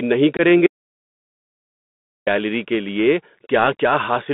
نہیں کریں گیلری کے لیے کیا کیا حاصل